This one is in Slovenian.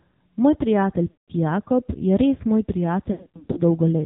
Moj prijatelj Piki Jakob je res moj prijatelj, in to dolgoletni.